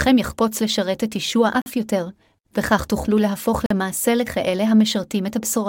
יחפוץ לשרת את ישוע אף יותר, וכך תוכלו להפוך למעשה לכאלה המשרתים את הבשורה.